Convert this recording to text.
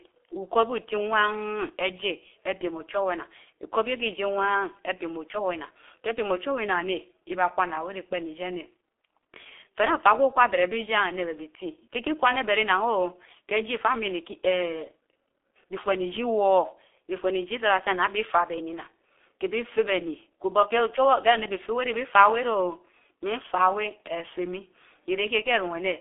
ukor bu ti waan ejie, epiem ochowar unan ke picem ochower nnan ne, iba kwa we fi pen arna gwi okwa abere Wie yen ite neh Te ne anch biti, ifi ta ikwan abere nman nee ou ke je ifamili ki, eeen ifueriti woor Ifue idi tsotsa toa na ne bi fa beeni bi fa we réa nna ke bi zee beni to but ko O Chowar ke kun ane bi zèh we ren mifna wë e fen mii. Ire ken kére ruun éné